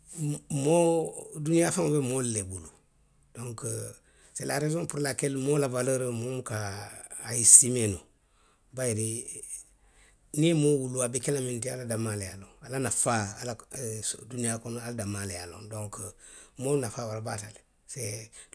moo, duniyaa feŋolu be moolu le bulu, se laa reesoŋ puru lakeli moo la walooroo moo buka a esitimlee noo. Bayiri, niŋ i ye moo wuluu. a be ke la miŋ ti, ala danmaa le ye wo loŋ. A la nafaa. ala,, duniyaa kono, ala danmaa le ye a loŋ. Donku. moo nafaa wara baata le. see,